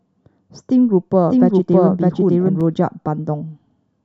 stream grouper Vegetarian Bee Hoon and Rojak Bandung